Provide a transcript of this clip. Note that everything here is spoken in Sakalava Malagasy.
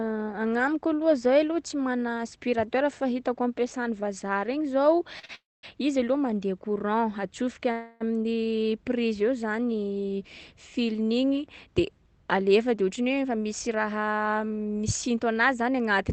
Agnamiko aloha, zahay aloha tsy mana aspirateur fa hitako ampesan’vazaha regny zao: izy aloha mande courant. Atsofoky amin’ny prizy eo zany filiny igny, de alefa de ohatry ny hoe fa misy raha misinto anazy zany agnatiny